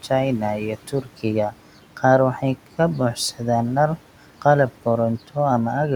China, iyo Turkiga. Qaar waxay ka buuxsadaan dhar, qalab koronto, ama agab